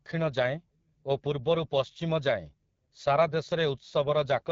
ଦକ୍ଷିଣ ଯାଏଁ ଓ ପୂର୍ବରୁ ପଶ୍ଚିମ ଯାଏଁ ସାରା ଦେଶରେ ଉତ୍ସବର